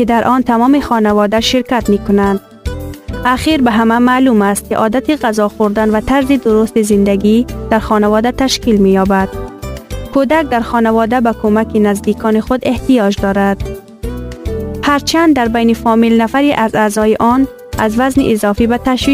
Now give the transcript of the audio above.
که در آن تمام خانواده شرکت می کنند. اخیر به همه معلوم است که عادت غذا خوردن و طرز درست زندگی در خانواده تشکیل می یابد. کودک در خانواده به کمک نزدیکان خود احتیاج دارد. هرچند در بین فامیل نفری از اعضای آن از وزن اضافی به تشویش